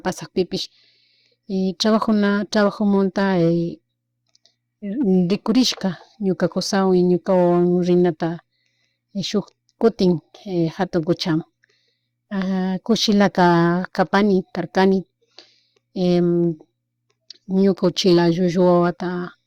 pashakpipish trabajuna, trabajumanta rikushishka ñuka kushawan, y ñuka wawawan rinata shuk, kutin jatun kuchaman kushilata kapani, karkani llullu wawata